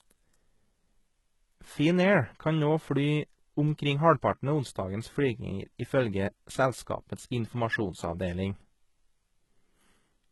Finnair kan nå fly omkring halvparten av onsdagens flyginger, ifølge selskapets informasjonsavdeling.